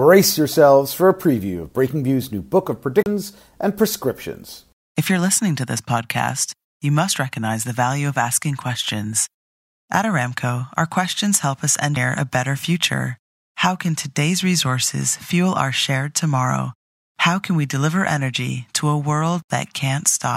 Brace yourselves for a preview of Breaking View's new book of predictions and prescriptions. If you're listening to this podcast, you must recognize the value of asking questions. At Aramco, our questions help us engineer a better future. How can today's resources fuel our shared tomorrow? How can we deliver energy to a world that can't stop?